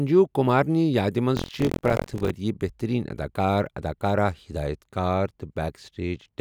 سنجیو کُمارنہِ یادِ منٛز چھِ پرٛٮ۪تھ ؤرۍ یہِ بہتٔریٖن اداکار، اداکارہ، ہدایت کار تہٕ بیک سٹیج